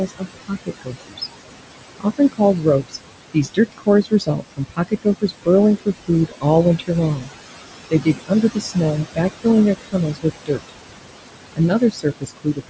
of pocket gophers. Often called ropes, these dirt cores result from pocket gophers burrowing for food all winter long. They dig under the snow, backfilling their tunnels with dirt. Another surface clue to